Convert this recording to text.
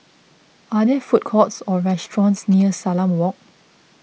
are there food courts or restaurants near Salam Walk